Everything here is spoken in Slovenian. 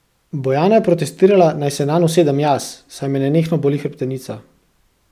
Bojana je protestirala, naj se nanj usedem jaz, saj me nenehno boli hrbtenica.